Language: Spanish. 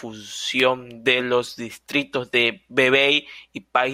fusión de los distritos de Vevey y